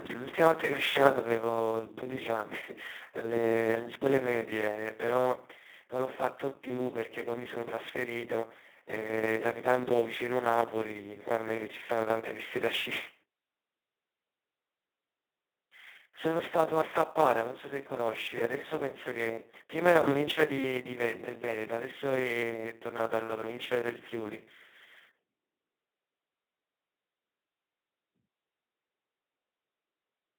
l'ultima volta che sono sciato avevo 12 anni, alle, alle scuole medie, però non l'ho fatto più perché poi mi sono trasferito eh, ed abitando vicino Napoli, qua non è che ci stanno tante piste da sci. Sono stato a Sappata, non so se conosci, adesso penso che prima era provincia di- di Ve- del Veneto, adesso è tornata alla provincia del Friuli.